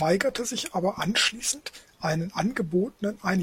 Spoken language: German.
weigerte sich aber anschließend einen angebotenen